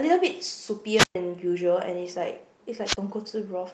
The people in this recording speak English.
little bit soupier than usual and it's like it's like tonkotsu broth